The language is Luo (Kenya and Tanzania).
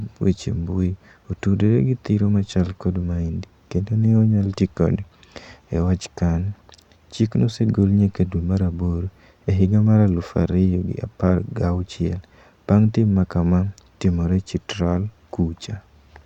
weche mbui otudore gi thiro machal kod maendi kendo ne onyal tikode e wach Khan ,chik nosegol nyakadwe mar aboro e higa mar alufu ariyo gi apar gauchiel bang tim makama timore Chitral kucha.